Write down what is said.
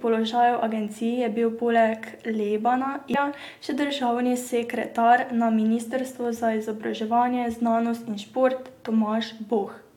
položaj v agenciji je bil poleg Lebana še državni sekretar na ministrstvu za izobraževanje, znanost in šport Tomaž Boh.